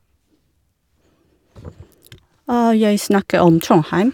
Jeg snakke om Trondheim.